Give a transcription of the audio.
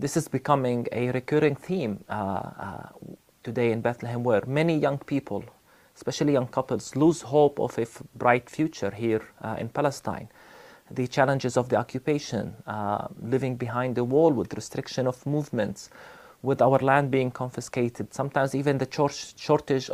this is becoming a recurring theme uh, uh, today in Bethlehem, where many young people, especially young couples, lose hope of a bright future here uh, in Palestine the challenges of the occupation, uh, living behind the wall with restriction of movements, with our land being confiscated. Sometimes even the shortage